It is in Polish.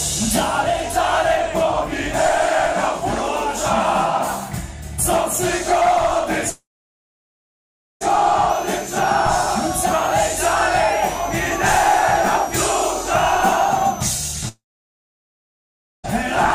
Dalej, dalej, powinien wrócić. Są przygody